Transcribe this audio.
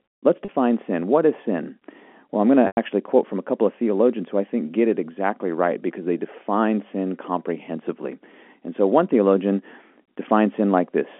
let's define sin. What is sin? Well, I'm going to actually quote from a couple of theologians who I think get it exactly right because they define sin comprehensively. And so one theologian defines sin like this